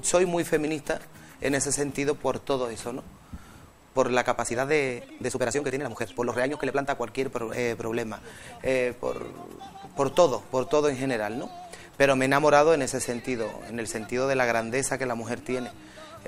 soy muy feminista en ese sentido por todo eso, ¿no? Por la capacidad de, superación que tiene la mujer, por los reaños que le planta a cualquier eh, problema, eh, por, por todo, por todo en general, ¿no? Pero me he enamorado en ese sentido, en el sentido de la grandeza que la mujer tiene.